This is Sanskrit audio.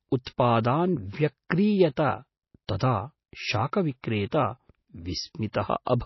उत्पादान् व्यक्रीयत तदा शाकविक्रेता विस्मितः